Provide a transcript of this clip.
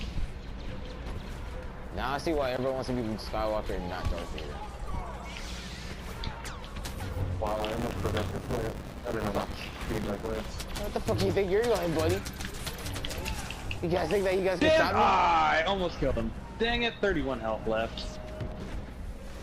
Now I see why everyone wants to be Skywalker and not Darth Vader. Wow, I almost forgot to plant. I mean, I'm feed my plants. What the fuck do you think you're going, buddy? You guys think that you guys can stop me? I almost killed him. Dang it, 31 health left.